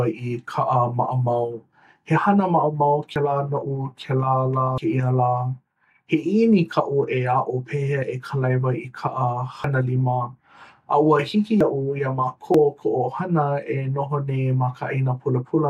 i kaʻa maʻamau he hana maʻamau kēlā noʻu kēlā lā kēia lā he ʻiʻini kaʻu e aʻo pehea e kalaiwa i kaʻa hana lima a ua hiki iaʻu iā mākou koʻu ʻohana e noho nei ma ka ʻāina pulapula